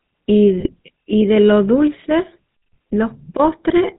Y, y de lo dulce, los postres,